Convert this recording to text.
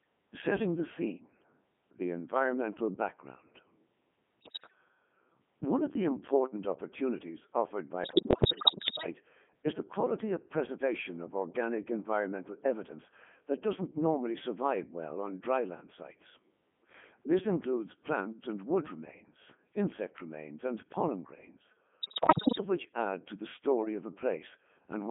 Setting the scene, the environmental background. One of the important opportunities offered by a waterlogged site is the quality of preservation of organic environmental evidence that doesn't normally survive well on dryland sites. This includes plant and wood remains, insect remains, and pollen grains, all of which add to the story of a place and